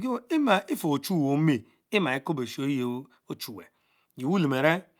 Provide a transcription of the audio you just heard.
chie efch schuwen omet, ema ekobeshe ayie ochuch yie wulens. arch,